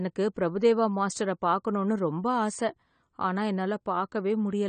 எனக்கு பிரபுதேவா மாஸ்டர பாக்கணும் ரொம்ப ஆச ஆனா என்னால பாக்கவே முடியல.